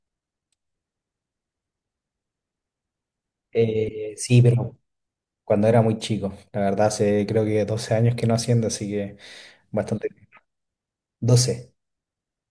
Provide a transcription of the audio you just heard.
Eh, sí, pero cuando era muy chico, la verdad, hace creo que 12 años que no haciendo, así que bastante. doce